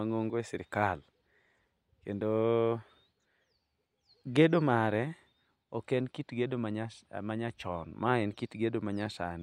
ng'ongo e sirikal kendo gedo mare oken kit gedo manyachon mae en kit gedo manyasani